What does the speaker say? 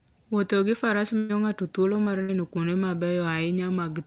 Wuotho gi Faras miyo ng'ato thuolo mar neno kuonde mabeyo ahinya mag